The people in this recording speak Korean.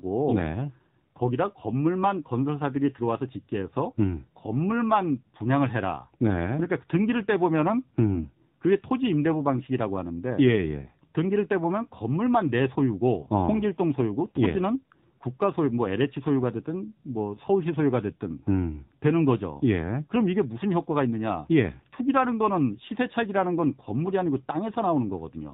네. 거기다 건물만 건설사들이 들어와서 짓게 해서 음. 건물만 분양을 해라. 네. 그러니까 등기를 때 보면은 음. 그게 토지 임대부 방식이라고 하는데 예, 예. 등기를 때 보면 건물만 내 소유고 어. 홍길동 소유고 예. 토지는 국가 소유, 뭐 LH 소유가 됐든 뭐 서울시 소유가 됐든 음. 되는 거죠. 예. 그럼 이게 무슨 효과가 있느냐? 예. 투기라는 거는 시세 차익이라는 건 건물이 아니고 땅에서 나오는 거거든요.